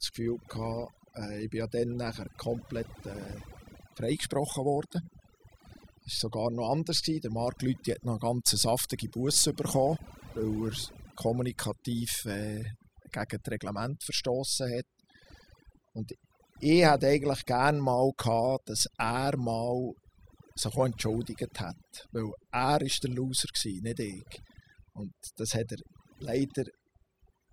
das Gefühl gehabt, äh, ich bin ja dann nachher komplett äh, freigesprochen worden. Es war sogar noch anders. Gewesen. Der Marc Lüthi hat noch ganz saftige Busse bekommen, weil er kommunikativ äh, gegen das Reglement verstoßen hat. Und ich hätte eigentlich gerne mal gehabt, dass er mal sich auch entschuldigt hat. Weil er war der Loser, gewesen, nicht ich. Und das hat er leider